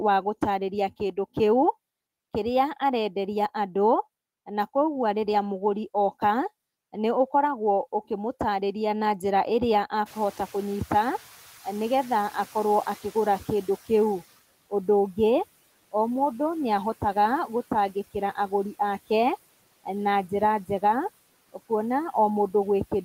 wa gũtarĩria kĩndũ kĩu kĩrĩa arenderia andũ na koguo rĩrĩa mũgũri oka, nĩũkoragwo ũkĩmũtarĩria na njĩra ĩrĩa akũhota kũnyita, nĩgetha akorwo akĩgũra kĩndũ kĩu. Ũndũ ũngĩ, o mũndũ nĩ ahotaga gũtangĩkĩra agũri ake na njĩra njega, kuona o mũndũ gwĩ